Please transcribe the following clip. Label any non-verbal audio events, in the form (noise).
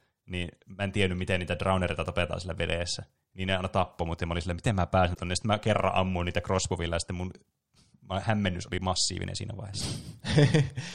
niin mä en tiennyt, miten niitä drownereita tapetaan sillä vedessä. Niin ne aina tappoi mutta ja mä olin sillä, miten mä pääsen tonne. Sitten mä kerran ammuin niitä crossbowilla, ja sitten mun hämmennys oli massiivinen siinä vaiheessa. (laughs)